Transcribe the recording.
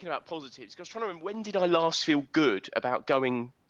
about positives because I was trying to remember when did I last feel good about going to the